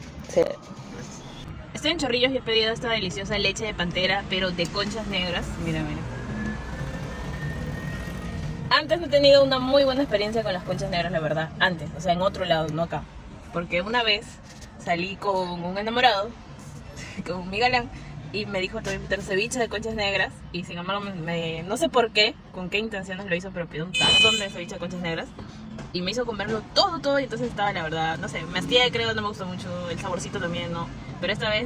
Estoy en Chorrillos y he pedido esta deliciosa leche de pantera, pero de conchas negras. Mira, mira. Antes he tenido una muy buena experiencia con las conchas negras, la verdad. Antes, o sea, en otro lado, no acá. Porque una vez salí con un enamorado, con mi galán, y me dijo, me iba a meter ceviche de conchas negras. Y sin embargo, no sé por qué, con qué intenciones lo hizo, pero pidió un tazón de ceviche de conchas negras y me hizo comerlo todo, todo y entonces estaba la verdad, no sé, me hastía creo, no me gustó mucho, el saborcito también no, pero esta vez